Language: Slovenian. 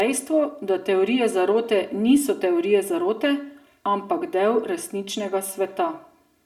dejstvo, da teorije zarote niso teorije zarote, ampak del resničnega sveta.